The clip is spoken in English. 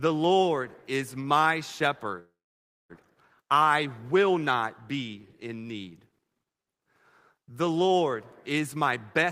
The Lord is my shepherd. I will not be in need. The Lord is my best